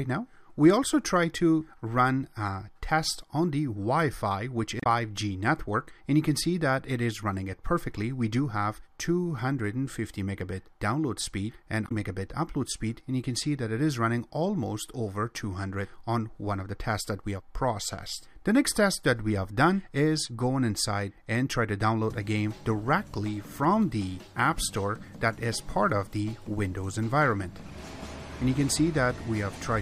now. We also try to run a test on the Wi-Fi, which 5G network, and you can see that it is running it perfectly. We do have 250 megabit download speed and megabit upload speed, and you can see that it is running almost over 200 on one of the tests that we have processed. The next test that we have done is going inside and try to download a game directly from the App Store that is part of the Windows environment and you can see that we have tried